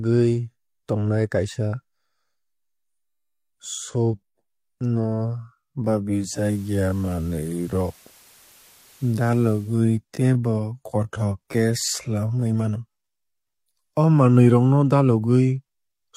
tongnai kaisa soup no babijagya manwui rok dalogwui teibo kothok khe swlamwui mano. O manwui rok no dalogwui